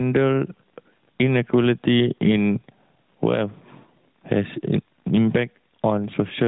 handle inequality in wealth has an impact on social